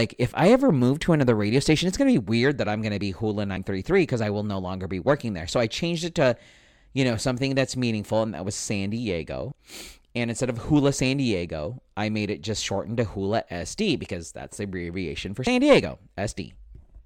like if I ever move to another radio station, it's gonna be weird that I'm gonna be Hula 933 because I will no longer be working there. So I changed it to, you know, something that's meaningful, and that was San Diego. And instead of Hula San Diego, I made it just shortened to Hula SD because that's the abbreviation for San Diego SD.